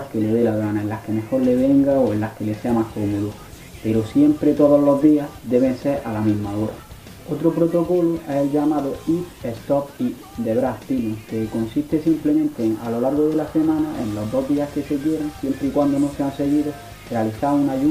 que le dé la gana, en las que mejor le venga o en las que le sea más cómodo pero siempre todos los días deben ser a la misma hora. Otro protocolo es el llamado If Stop It de Brad que consiste simplemente en a lo largo de la semana, en los dos días que se quieran, siempre y cuando no sean seguidos, realizar un ayuno